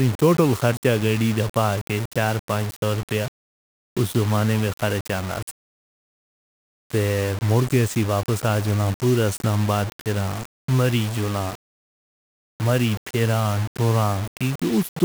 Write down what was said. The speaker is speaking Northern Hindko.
ٹوٹل خرچہ گھڑی دبا کے چار سو۔ اُس زمانے میں خرچہ نہ تو مڑ کے ایسے واپس آ جانا۔ پورا سلم آباد پھیرا ماری، جونہ ماری پھیرا۔ تورا کہ اُس